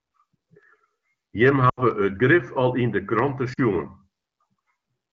Jimme hawwe it grif al yn de krante sjoen.